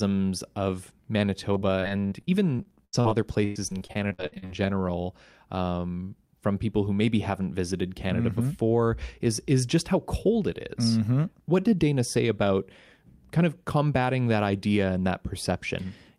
of Manitoba and even some other places in Canada in general, um, from people who maybe haven't visited Canada mm-hmm. before, is is just how cold it is. Mm-hmm. What did Dayna say about kind of combating that idea and that perception?